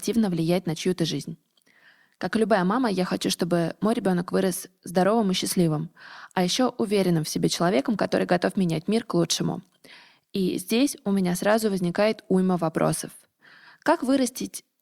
негативно влиять на чью-то жизнь. Как и любая мама, я хочу, чтобы мой ребенок вырос здоровым и счастливым, а еще уверенным в себе человеком, который готов менять мир к лучшему. И здесь у меня сразу возникает уйма вопросов. Как вырастить